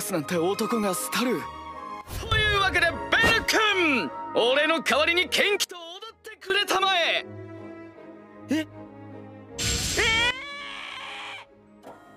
すなんて男が廃るというわけでベル君俺の代わりに元気と踊ってくれたまえええ